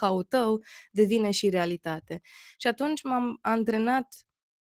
tău, devine și realitate. Și atunci m-am antrenat